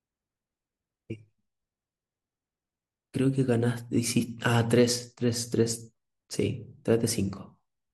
eh, creo que ganaste, hiciste, ah, tres, tres, tres, sí, tres de cinco.